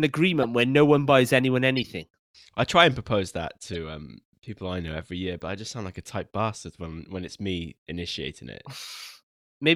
agreement where no one buys anyone anything. I try and propose that to um, people I know every year, but I just sound like a tight bastard when when it's me initiating it. Maybe